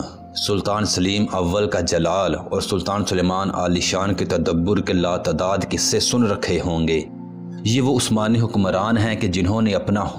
सुल्तान सलीम अव्वल का जलाल और सुल्तान सलेमान आलिशान के तदब्बर के लातदाद किस्से सुन रखे होंगे ये वो उस्मानी हुक्मरान हैं कि जिन्होंने अपना